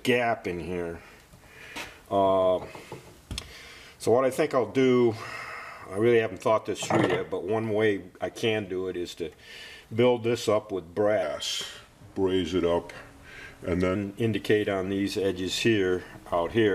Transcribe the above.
gap in here. Uh, so what I think I'll do, I really haven't thought this through yet, but one way I can do it is to build this up with brass, braze it up, and then indicate on these edges here out here